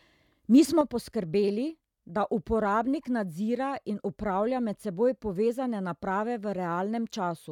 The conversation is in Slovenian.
Mi smo poskrbeli, da uporabnik nadzira in upravlja med seboj povezane naprave v realnem času.